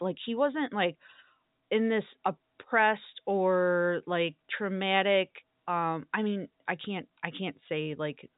Like he wasn't like in this oppressed or like traumatic um i mean i can't i can't say like